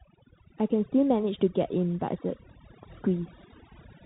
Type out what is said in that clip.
I can still manage to get in but it's a squeeze